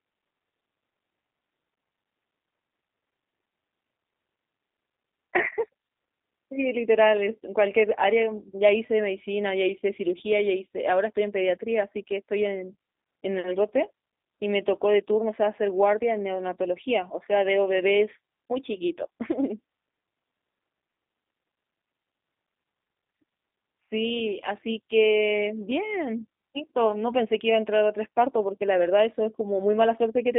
Sí, literal, es- en cualquier área, ya hice medicina, ya hice cirugía, ya hice, ahora estoy en pediatría, así que estoy en, en el rote y me tocó de turno, o sea, hacer guardia en neonatología, o sea, veo bebés muy chiquitos. Sí, así que bien, listo, no pensé que iba a entrar a tres partos porque la verdad eso es como muy mala suerte que te